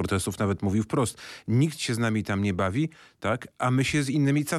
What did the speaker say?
protestów nawet mówił wprost, nikt się z nami tam nie bawi, tak, a my się z innymi